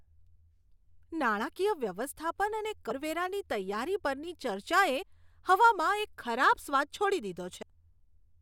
નાણાકીય વ્યવસ્થાપન અને કરવેરાની તૈયારી પરની ચર્ચાએ હવામાં એક ખરાબ સ્વાદ છોડી દીધો છે.